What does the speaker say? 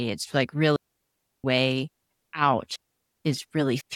It's like really way out is really